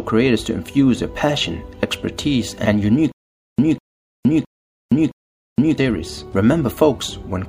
creators to infuse their passion, expertise, and unique series. Remember folks, when